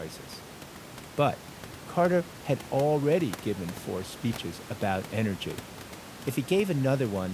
crisis. But Carter had already given four speeches about energy. If he gave another one,